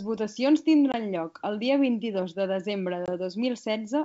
votacions tindran lloc el dia vint-i-dos de desembre de dos mil setze,